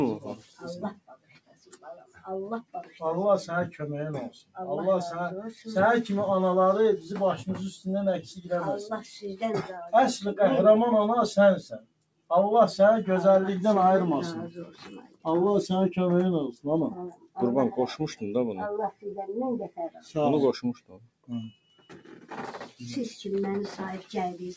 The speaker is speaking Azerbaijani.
mı? Allah Allah bağışlasın. Allah sənə köməyin olsun. Allah sənə sənə kimi anaları bizi başımızın üstündən əksik eləməsin. Allah sizdən razı. Əsl qəhrəman ana sənsən. Allah sənə gözəllikdən ayırmasın. Allah sənə köməyin olsun ana. Qurban qoşmuşdun da bunu. Allah sizdən min dəfə razı. Bunu qoşmuşdun. Hı. Siz kim məni sahib gəldiyi